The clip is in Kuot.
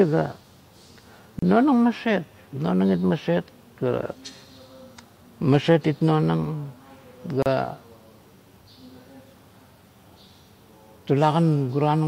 ga, nonang maset, nonang it maset ga, maset it nonang, ga tulakan gura nung